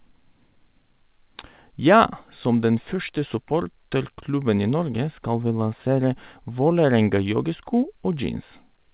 - Ja, som den første supporterklubben i Norge skal vi lansere Vålerenga-joggesko og - jeans.